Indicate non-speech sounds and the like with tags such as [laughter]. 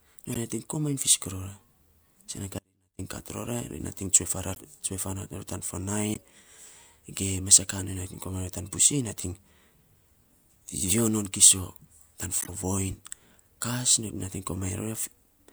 nyo nating komainy fisok ror ya. Sen na ka kat ror ya ri nating tsue [hesitation] fanat ror tannainy ge mes a ka nyo nating komainy rou ya tan pusi nating vio non kiso tan fo voiny. Kas nating komainy rou ya